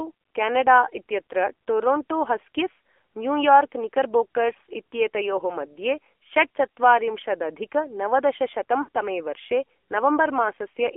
Canada इत्यत्र Toronto Huskies, New York Knickerbockers इत्येतयोः मध्ये षट्चत्वारिंशदधिक नवदशशतं तमे वर्षे नवम्बर् मासस्य